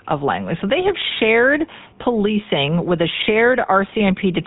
of Langley. So they have shared policing with a shared RCMP